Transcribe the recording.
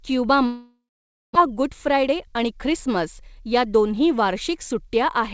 क्युबामध्ये good Friday आणि Christmas या दोन्ही वार्षिक सुट्ट्या